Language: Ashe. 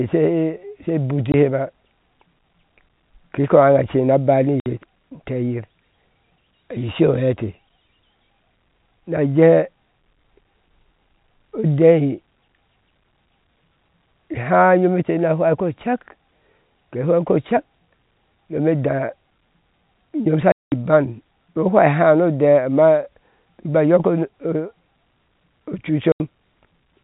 she e e she buti heb b kekɔ a aŋŋace na bai niye inteyir a yishi oɛɛte na jee odei háá nyomete na fwai kko cak ke fweŋ ko cak nome edaa unyom sha ban ŋo fwai hà nodee amma ba yɔku o ocucɔm